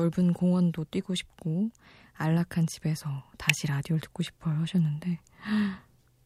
넓은 공원도 뛰고 싶고 안락한 집에서 다시 라디오를 듣고 싶어요 하셨는데